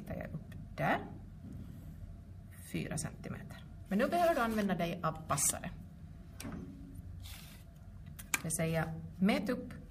ritar jag upp där. 4 cm. Men nu behöver du använda dig av passare. Det vill säga, mät upp